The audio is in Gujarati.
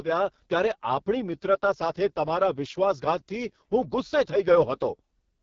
જણાવ્યા ત્યારે આપણી મિત્રતા સાથે તમારા વિશ્વાસઘાતથી હું ગુસ્સે થઈ ગયો હતો.